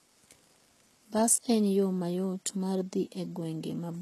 Bas en yo mayot mar dhi e gwenge